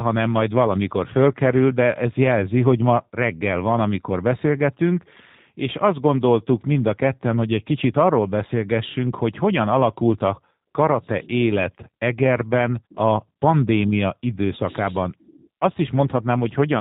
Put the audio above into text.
hanem majd valamikor fölkerül, de ez jelzi, hogy ma reggel van, amikor beszélgetünk, és azt gondoltuk mind a ketten, hogy egy kicsit arról beszélgessünk, hogy hogyan alakult a karate élet Egerben a pandémia időszakában. Azt is mondhatnám, hogy hogyan